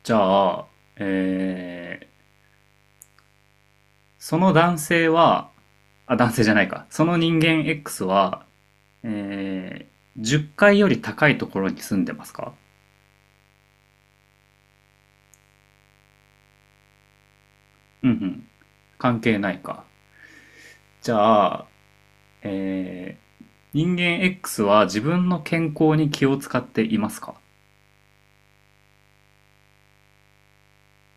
じゃあ、えー、その男性は、あ、男性じゃないか。その人間 X は、えー、10階より高いところに住んでますかうんうん。関係ないか。じゃあ、えー人間 X は自分の健康に気を使っていますか